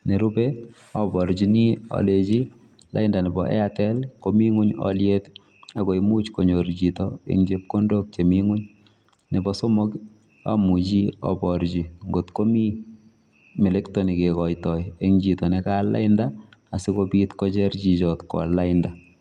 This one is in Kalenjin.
nerube aborjini alechinlaindaa nebo Airtel komii ngweeny aliet ago imuuch konyoor chitoo eng chepkondook che Mii ngweeny, nebo somok ii amuchi aborjii koot ko Mii melektoi ne kikaitoi eng chitoo ne kayaal laindaa asikobiit kocheer chichaat koyaal laindaa.